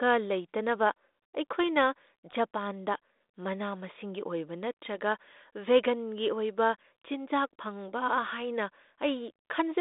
ꯂꯩꯇꯅꯕ ꯑꯩꯈꯣꯏꯅ ꯖꯄꯥꯟꯗ ꯃꯅꯥ ꯃꯁꯤꯡꯒꯤ ꯑꯣꯏꯕ ꯅꯠꯇ꯭ꯔꯒ ꯚꯦꯘꯟꯒꯤ ꯑꯣꯏꯕ ꯆꯤꯟꯖꯥꯛ ꯐꯪꯕ ꯍꯥꯏꯅ ꯑꯩ